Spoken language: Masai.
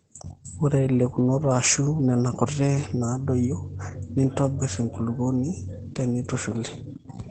ore ilekunot aashu nena kuti naadoyio nitobir enkulukuoni teneitushuli